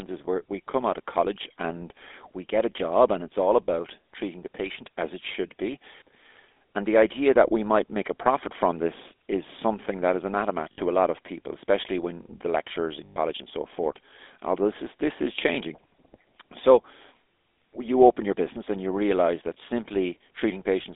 is we we come out of college and we get a job and it's all about treating the patient as it should be. And the idea that we might make a profit from this is something that is anathema to a lot of people, especially when the lectures in college and so forth. Although this is, this is changing. So you open your business and you realize that simply treating patients